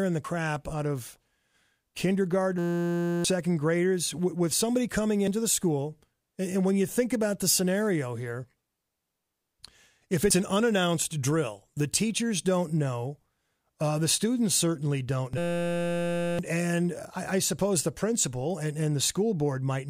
the crap out of kindergartners, second graders, w- with somebody coming into the school. And, when you think about the scenario here, if it's an unannounced drill, the teachers don't know, uh, the students certainly don't and I, I, suppose the principal and, and the school board might